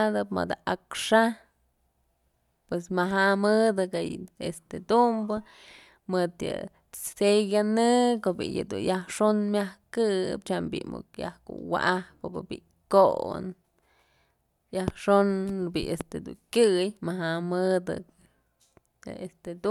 mëdë akxäj pues maja'a mëdël este jëdumbë este mëdë yë 'tsëy kanë ko'o bi'i yë yajxon myaj këp tyam bi'i muk yaj kuwa'ajpëbë bi'i kon yajxon bi'i este dun kyëy maja'a mëdëk este